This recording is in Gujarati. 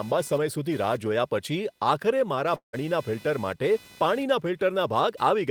લાંબા સમય સુધી રાહ જોયા પછી આખરે મારા પાણીના ફિલ્ટર માટે પાણીના ફિલ્ટરના ભાગ આવી